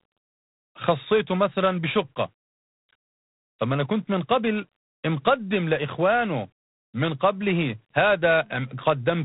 خصيته مثلا بشقة طب أنا كنت من قبل مقدم لإخوانه من قبله هذا قدمت